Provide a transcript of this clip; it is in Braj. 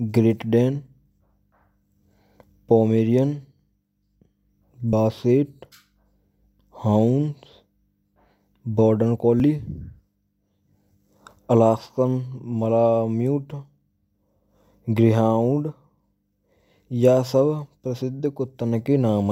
gratdan, pomerian, basit, howns, border kolli, alaspam mlamiyut, gehaund ya sb prasidh kuttan ka naam